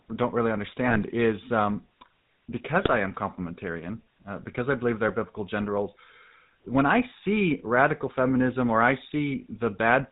don't really understand is um, because I am complementarian, uh, because I believe there are biblical gender roles, when I see radical feminism or I see the bad